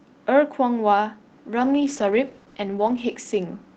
Er Kwong Wah Ramli Sarip and Wong Heck Sing